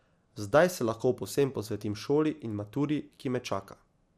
Zdaj se lahko povsem posvetim šoli in maturi, ki me čaka.